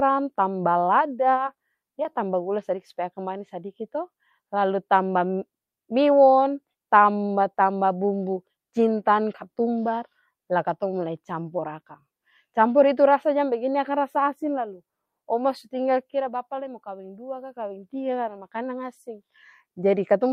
tamba, lada, yah tamba gula sadiki supaya akang manis sadiki to, lalu tamba mi-miwon tamba-tamba bumbu jintan, katumbar, lah katong mulai campor akang, cambor bagitu jang bagini akang rasa asing lalu oma su tinngal kira bapa lai mo kaweng dua ka kaweng tiga karna makanang asing, jadi katong